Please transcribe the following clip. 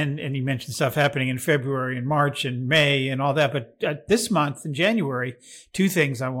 and and you mentioned stuff happening in February and March and May and all that, but uh, this month in January, two things I